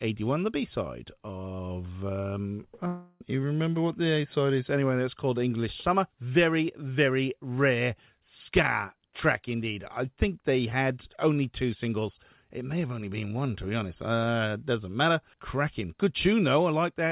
the B side of. Um, I even remember what the A side is. Anyway, it's called English Summer. Very, very rare ska track indeed. I think they had only two singles it may have only been one, to be honest. Uh, doesn't matter. Cracking. Good tune, though. I like that